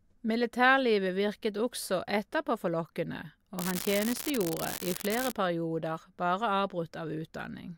Militærlivet virket også etterpå forlokkende, og han tjenestegjorde i flere perioder, bare avbrutt av utdanning.